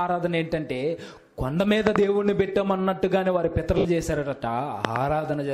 ఆరాధన ఏంటంటే కొండ మీద దేవుణ్ణి పెట్టామన్నట్టుగానే వారి పితరులు చేశారట ఆరాధన